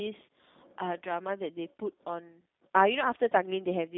this uh drama that they put on ah you know after Tanglin they have